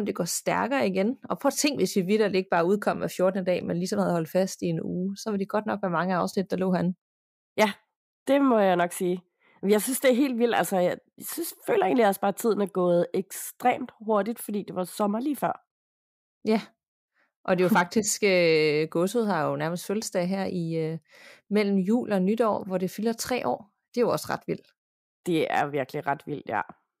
det går stærkere igen. Og prøv at tænk, hvis vi vidt ikke bare udkom af 14. dag, men ligesom havde holdt fast i en uge, så ville det godt nok være mange afsnit, der lå han. Ja, det må jeg nok sige. Jeg synes, det er helt vildt. Altså, jeg synes, føler egentlig også bare, at tiden er gået ekstremt hurtigt, fordi det var sommer lige før. Ja, og det er jo faktisk, øh, godset har jo nærmest fødselsdag her i øh, mellem jul og nytår, hvor det fylder tre år. Det er jo også ret vildt. Det er virkelig ret vildt, ja.